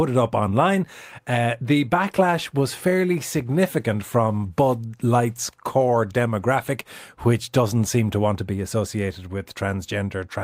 put it up online. Uh, the backlash was fairly significant from Bud Light's core demographic, which doesn't seem to want to be associated with transgender